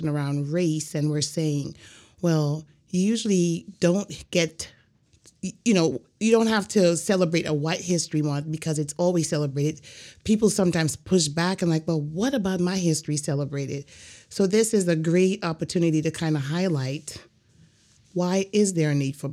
around race and we're saying well you usually don't get you know you don't have to celebrate a White History Month because it's always celebrated. People sometimes push back and like, well, what about my history celebrated? So this is a great opportunity to kind of highlight why is there a need for